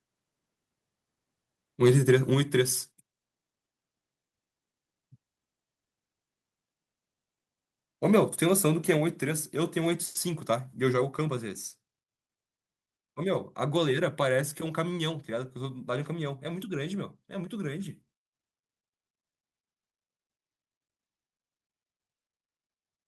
um vírgula oitenta e três um vírgula oitenta e três. Ô, meu, tu tem noção do que é um vírgula oitenta e três Eu tenho um vírgula oitenta e cinco tá? E eu jogo campo às vezes. Ô, meu, a goleira parece que é um caminhão, tá ligado? Que eu sou do de um caminhão. É muito grande, meu. É muito grande.